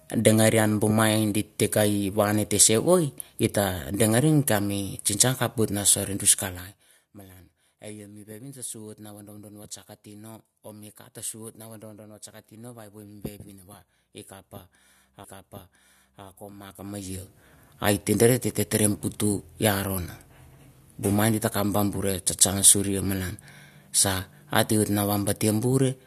Dangereh reh han buh mahing giteh kai wan hateh sehvoih, hita dangereh kah mi tsing tsung kaph wohot na sohring charr noh kahlai malan. Heyin buh vehvin shovot na vondoh vondoh tsakateh noh oh mi kateh sohvot noh vondoh vondoh tsakkateh noh oh buh vehvim woh geh kapha coh mark eh yehu. Ittyeteh dereh teh tereh kuhtu yah rahon, buh minh kitah bambuh tah tsang sureh malan. Sah hita wohot na nambiting bureh,